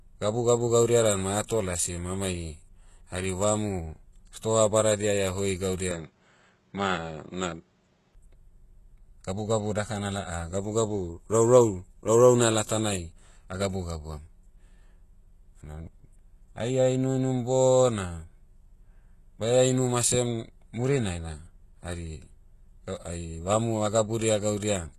gabugabu gaudia dan ma ato lasim amai, hari vamu, stoa badadiai ahoi gaudia, ma, na, gabugabu dakana la- gabugabu, raurau- raurauna latanai, agabugabuam. ai a'inuinum bona, baia inu masem, murinai da, hari, ga- ai vamu agabudia gaudia,